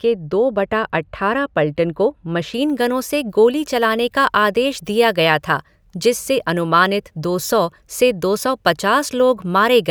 के दो बटा अट्ठारह पल्टन को मशीनगनों से गोली चलाने का आदेश दिया गया था जिससे अनुमानित दो सौ से दो सौ पचास लोग मारे